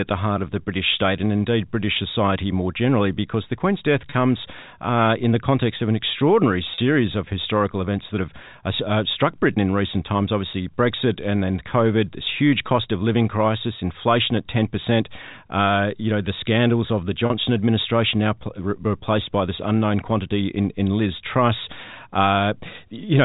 at the heart of the British state and indeed British society more generally, because the Queen's death comes uh, in the context of an extraordinary series of historical events that have uh, uh, struck Britain in recent times. Obviously, Brexit and then COVID, this huge cost of living crisis, inflation at ten percent, uh, you know, the scandals of the Johnson administration now re- replaced by this unknown quantity in, in Liz Truss. Uh, you know,